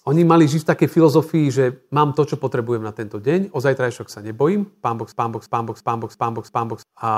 oni mali žiť v takej filozofii, že mám to, čo potrebujem na tento deň, o zajtrajšok sa nebojím, pán Boh sa A